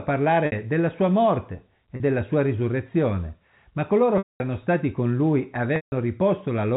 parlare della sua morte e della sua risurrezione, ma coloro erano stati con lui e avevano riposto la